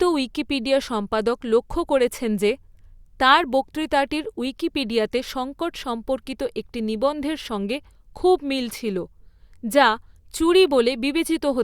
Wikipedia সম্পাদক লক্ষ্য করেছেন যে তার বক্তৃতাটির উইকিপিডিয়াতে সংকট সম্পর্কিত একটি নিবন্ধের সঙ্গে খুব মিল ছিল, যা চুরি বলে বিবেচিত